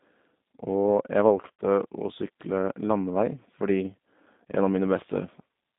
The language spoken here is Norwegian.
Og jeg valgte å sykle landevei fordi en av mine beste